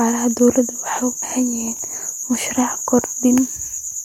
Shaqaalaha dawladdu waxay u baahan yihiin mushahar kordhin.